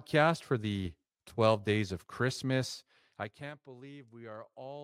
podcast for the 12 days of Christmas. I can't believe we are